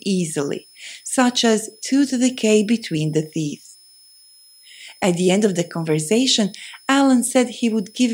easily, such as tooth decay between the teeth. At the end of the conversation, Alan said he would give